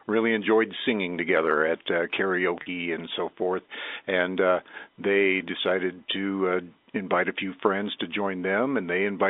really enjoyed singing together at uh, karaoke and so forth. And uh, they decided to uh, invite a few friends to join them, and they invited